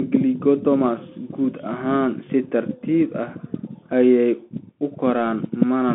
Gangliocytomas guud ahaan si tartiib ah ayey u koraan mana